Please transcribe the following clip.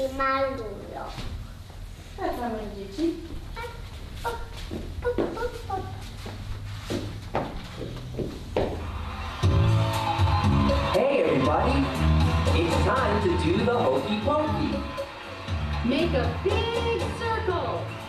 malują. A co dzieci? Op, op, op, op. Hey everybody, it's time to do the hokey pokey. Make a big circle.